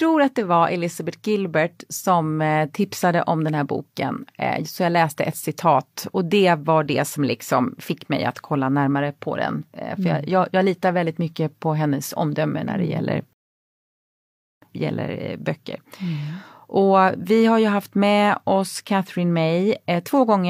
tror att det var Elizabeth Gilbert som eh, tipsade om den här boken. Eh, så jag läste ett citat och det var det som liksom fick mig att kolla närmare på den. Eh, för mm. jag, jag, jag litar väldigt mycket på hennes omdöme när det mm. gäller gäller eh, böcker. Mm. Och vi har ju haft med oss Catherine May eh, två gånger